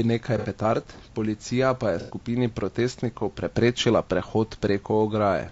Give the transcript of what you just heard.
nekaj petard, policija pa je skupini protestnikov preprečila prehod preko ograje.